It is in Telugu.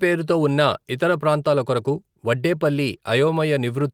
పేరుతో ఉన్న ఇతర ప్రాంతాల కొరకు వడ్డేపల్లి అయోమయ నివృత్తి